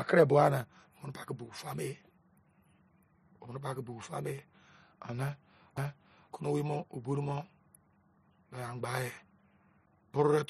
kere mu ne omene paike bi fa me a ane konowei mo obori me angbaye buroro